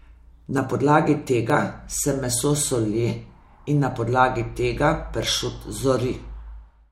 Na podlagi tega se meso soli in na podlagi tega pršut zori.